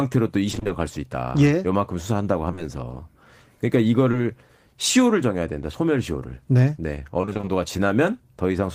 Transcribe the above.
상태로 또 20년 갈 수 있다. 예. 요만큼 수사한다고 하면서 그러니까 이거를 시효를 정해야 된다. 소멸 시효를. 네. 네. 어느 정도가 지나면 더 이상